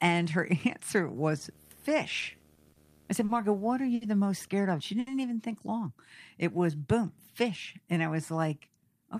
And her answer was fish. I said, Margot, what are you the most scared of? She didn't even think long. It was boom, fish. And I was like,